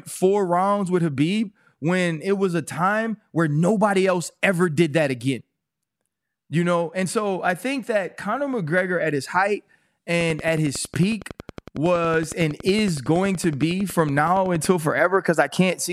four rounds with Khabib when it was a time where nobody else ever did that again. You know, and so I think that Conor McGregor at his height and at his peak was and is going to be from now until forever, because I can't see